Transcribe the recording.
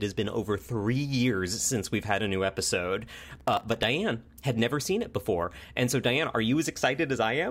has been over three years since we've had a new episode. Uh, but Diane had never seen it before. And so, Diane, are you as excited as I am?